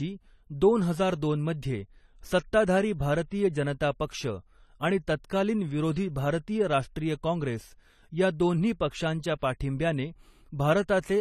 दोन हजार दोन मध्ये सत्ताधारी भारतीय जनता पक्ष आणि तत्कालीन विरोधी भारतीय राष्ट्रीय काँग्रेस या दोन्ही पक्षांच्या पाठिंब्याने भारताचे